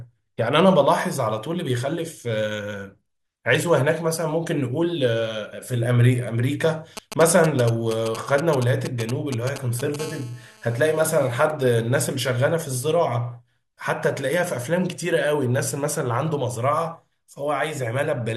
يعني انا بلاحظ على طول اللي بيخلف آه، عزوة هناك مثلا ممكن نقول آه، في الأمري... أمريكا مثلا لو آه، خدنا ولايات الجنوب اللي هي كونسرفاتيف هتلاقي مثلا حد الناس اللي شغالة في الزراعة حتى تلاقيها في أفلام كتيرة قوي الناس اللي مثلا اللي عنده مزرعة فهو عايز عمالة